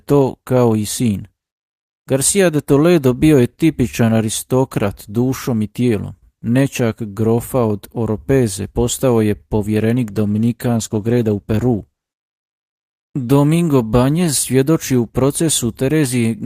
to kao i sin. Garcia de Toledo bio je tipičan aristokrat dušom i tijelom. Nečak grofa od Oropeze postao je povjerenik Dominikanskog reda u Peru. Domingo Banjez svjedoči u procesu Terezine